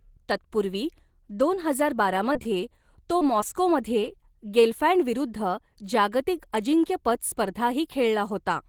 तत्पू्र्वी दोन हजार बारा मध्ये, तो माॅस्कोमध्ये गेलफँडविरुद्ध जागतिक अजिंक्यपद स्पर्धाही खेळला होता.